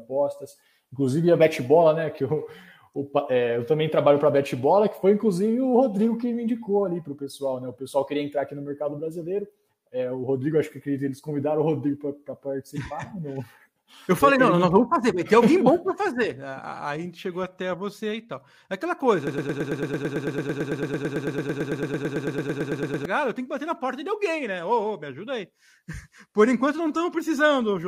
apostas, inclusive a Betbola, né? Que eu, o, é, eu também trabalho para a Betbola, que foi inclusive o Rodrigo que me indicou ali para o pessoal, né? O pessoal queria entrar aqui no mercado brasileiro. É, o Rodrigo, acho que eles convidaram o Rodrigo para participar. Né, no... Eu falei, não, nós vamos fazer, tem alguém bom para fazer. Aí a gente chegou até você e tal. É aquela coisa, desempregado, eu tenho que bater na porta de alguém, né? Ô, oh, oh, me ajuda aí. Por enquanto não estamos precisando,